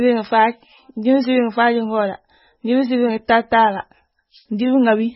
ngi faaj, njiminsibi ngi faajingooda, njiminsibi ngi gtahtaala, ngjiminhabi,